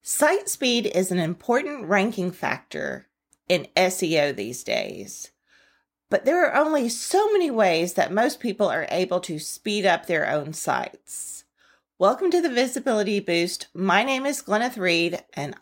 Site speed is an important ranking factor in SEO these days, but there are only so many ways that most people are able to speed up their own sites. Welcome to the Visibility Boost. My name is Glenneth Reed, and